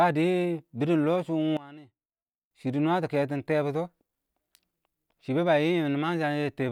kəə dɪ bɪdʊn ɪng lɔɔ shɔ ɪng wənɪ shɪ dɪ nətɔ kɛtɪn tɛɛ bʊtɔ, shɪ bɛ yɪ yɪɪm nɪmənshə yɛ tɛbɪn